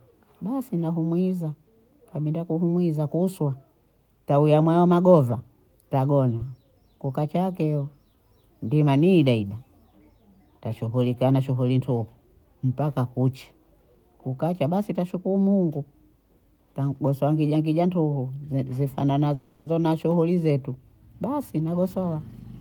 basi nahumwiza, kabinda kuhumwiza kuswa, tawia mwamagova tagona kukacka keo ndima ni ileile tashughulika na shughuli ntuhu mpaka kuche, kukacha basi twashukuru Mungu, tangosowa ngijangija ntuhu zi- zifananazo na shughuli zetu basi nagosowa,